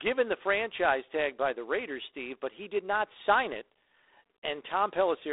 given the franchise tag by the Raiders, Steve, but he did not sign it. And Tom Pelissero